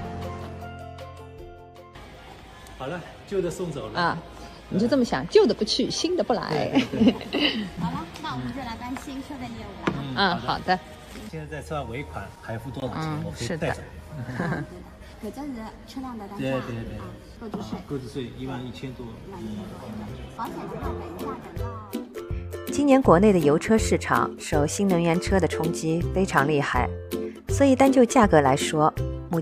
好了，旧的送走了啊。你就这么想，旧的不去，新的不来。好了，那我们就来办新车的业务了。嗯，好的。现在在算尾款，还付多少？嗯，是的。对的，搿 这是车辆的贷款啊，购置税，购置税一万一千多。嗯，保险等一下等到。今年国内的油车市场受新能源车的冲击非常厉害，所以单就价格来说，目